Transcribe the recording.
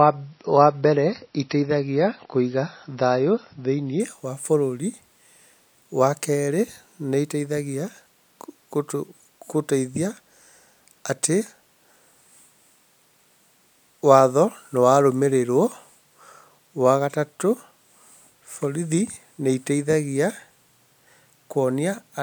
Wambere ĩteithagia Kũiga thayũ thĩiniĩ wa bũrũri. Wakerĩ, nĩ ĩteithagia kũteithia atĩ watho nĩwarũmĩrĩrwo. Wa gatatũ, borithi nĩteithagia kuonia